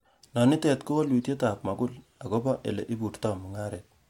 Nonitet ko wolutietab mogul ,agobo ele borto mung'aret.